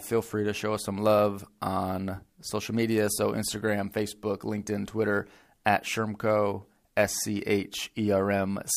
feel free to show us some love on social media. So, Instagram, Facebook, LinkedIn, Twitter, at Shermco, S C H E R M